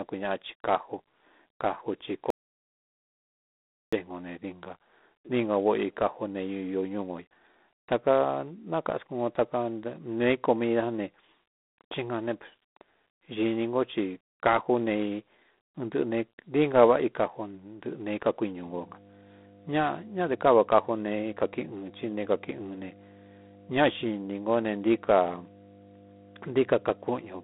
kui ñaꞌa chi kaju kaju ci kō seegé ngo ne dinga vóꞌo i kajú neīō ñú no ña taka nakaskun no takaɨ ne íko miidá ne í ga ne xini nko ti kājú nee nɨꞌɨe dií nga váꞌa í kajú ntɨꞌɨ nee i kakuíñū nko na ñaꞌ ñáꞌde káva kajú neei kākíꞌ uɨn í ne kākiꞌ un ne ñá xinī ngó ne ntíí ka ntíka kakúꞌñu